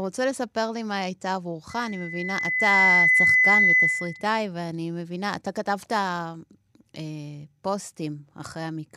רוצה לספר לי מה הייתה עבורך? אני מבינה, אתה שחקן ותסריטאי, ואני מבינה, אתה כתבת אה, פוסטים אחרי המקרה